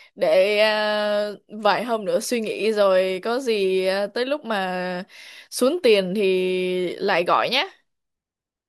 để à, vài hôm nữa suy nghĩ rồi có gì à, tới lúc mà xuống tiền thì lại gọi nhé.